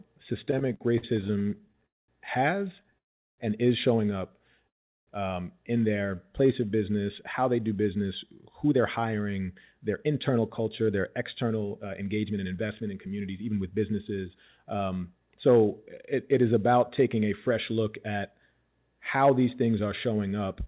systemic racism has and is showing up um, in their place of business, how they do business, who they're hiring, their internal culture, their external uh, engagement and investment in communities, even with businesses. Um, so it, it is about taking a fresh look at how these things are showing up